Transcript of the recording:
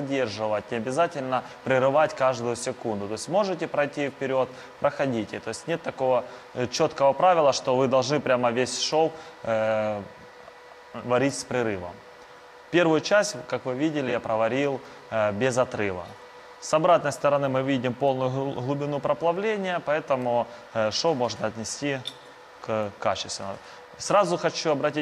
задерживать, не обязательно прерывать каждую секунду. То есть можете пройти вперед, проходите. То есть нет такого э, четкого правила, что вы должны прямо весь шов э, варить с прерывом. Первую часть, как вы видели, я проварил э, без отрыва. С обратной стороны мы видим полную глубину проплавления, поэтому э, шов можно отнести к качественному. Сразу хочу обратить